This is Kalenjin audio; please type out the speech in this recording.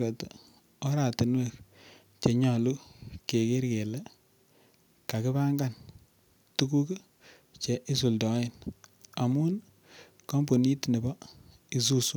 ii oratinwek chenyolu keker kele kakipangan tuguk che isuldaen amun kampunit nebo Isuzu